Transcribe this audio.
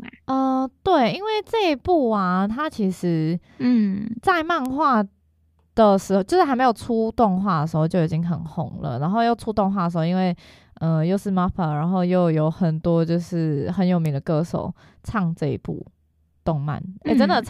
啊？呃，对，因为这一部啊，他其实嗯，在漫画的时候，就是还没有出动画的时候就已经很红了。然后又出动画的时候，因为嗯，又是 Mappa，然后又有很多就是很有名的歌手唱这一部动漫，哎，真的